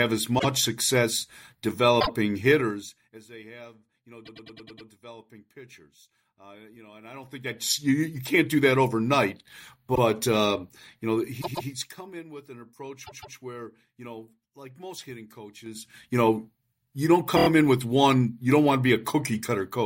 have as much success developing hitters as they have, you know, developing pitchers. Uh, you know, and I don't think that you, you, can't do that overnight. But uh, you know, he's come in with an approach where you know like most hitting coaches, you know, you don't come in with one. You don't want to be a cookie cutter